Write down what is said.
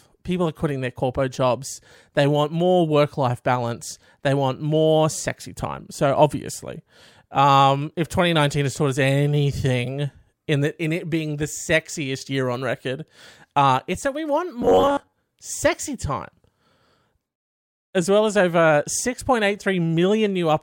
People are quitting their corpo jobs. They want more work life balance. They want more sexy time. So obviously, um, if 2019 has taught us anything in the in it being the sexiest year on record, uh, it's that we want more sexy time as well as over 6.83 million new